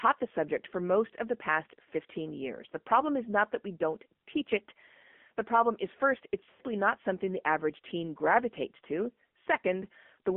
taught the subject for most of the past 15 years. The problem is not that we don't teach it. The problem is first, it's simply not something the average teen gravitates to. Second, the